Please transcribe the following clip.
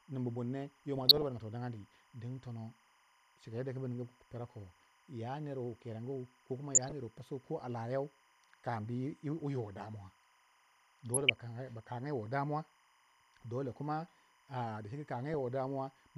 ning bu ne yo mwa dole ba ninga to dangani ding tono cika yadda ku bu ningu pelenu ya ner wu kernegu ya ner wu psiu a layau kanubu yi wo damuwa, dole ba kanga yi wo damuwa, dole kuma dacike a kanga yi wo damuwa ba